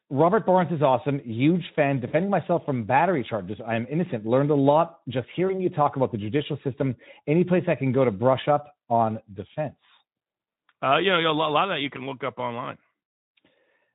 Robert Barnes is awesome. Huge fan. Defending myself from battery charges. I am innocent. Learned a lot just hearing talk about the judicial system. Any place I can go to brush up on defense? Uh, you know, a lot of that you can look up online.